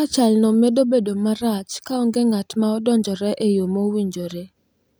chalno nyalo medo bedo marach ka onge ng’at ma odonjore e yo mowinjore.